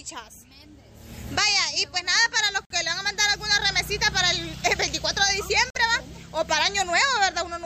bichas. Vaya, y pues nada, para los que le van a mandar alguna remesita para el, 24 de diciembre, ¿verdad? O para Año Nuevo, ¿verdad? Uno